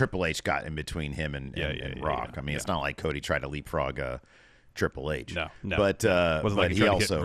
Triple H got in between him and, and, yeah, and Rock. I mean, it's not like Cody tried to leapfrog uh, Triple H. No, no, but uh, wasn't but like he, he also